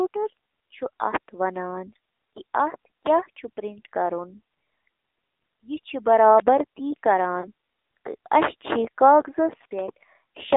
وٲل انفراریڈ تابکٲری ہنٛد